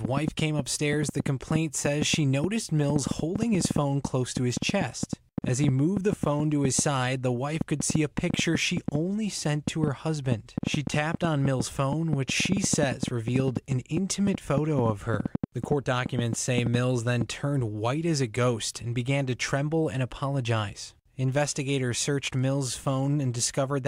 wife came upstairs, the complaint says she noticed Mills holding his phone close to his chest. As he moved the phone to his side, the wife could see a picture she only sent to her husband. She tapped on Mills' phone, which she says revealed an intimate photo of her. The court documents say Mills then turned white as a ghost and began to tremble and apologize. Investigators searched Mills' phone and discovered